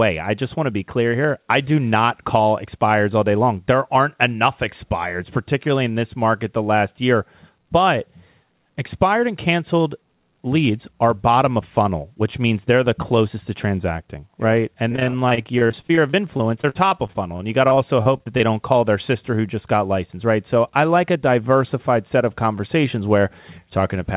way, I just want to be clear here. I do not call expires all day long. There aren't enough expires, particularly in this market the last year. But expired and canceled leads are bottom of funnel, which means they're the closest to transacting, right? And yeah. then like your sphere of influence are top of funnel. And you got to also hope that they don't call their sister who just got licensed, right? So I like a diversified set of conversations where you're talking to past